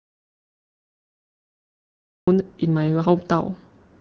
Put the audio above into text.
known in my hometown